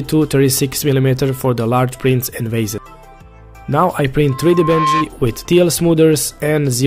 36mm for the large prints and vases. Now I print 3D Benchy with TL smoothers and